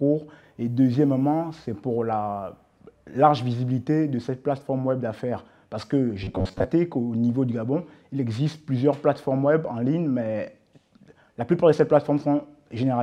Et deuxièmement, c'est pour la large visibilité de cette plateforme web d'affaires. Parce que j'ai constaté qu'au niveau du Gabon, il existe plusieurs plateformes web en ligne, mais la plupart de ces plateformes sont généralistes